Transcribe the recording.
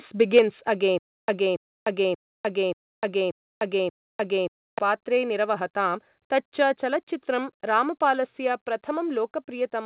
begins again पात्रे निरवहताम् तच्च चलच्चित्रम् रामपालस्य प्रथमं लोकप्रियतमं